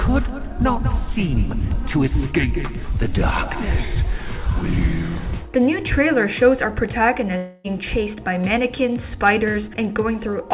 could not seem to escape the darkness. Will you the new trailer shows our protagonist being chased by mannequins, spiders, and going through